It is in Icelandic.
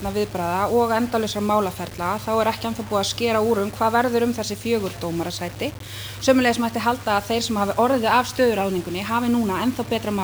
viðbræða og endalusar málaferla. Þá er ekki enþá búið að skera úr um hvað verður um þessi fjögur dómarasæti. Sömulegis mætti halda að þeir sem hafi orðið af stöðuráðningunni hafi núna enþá betra